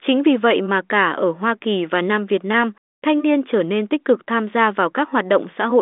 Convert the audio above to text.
Chính vì vậy mà cả ở Hoa Kỳ và Nam Việt Nam, thanh niên trở nên tích cực tham gia vào các hoạt động xã hội